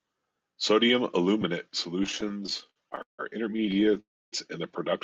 Sodium aluminate solutions are intermediates in the production